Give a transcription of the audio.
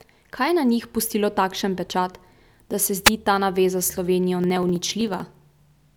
Kaj je na njih pustilo takšen pečat, da se zdi ta naveza s Slovenijo neuničljiva?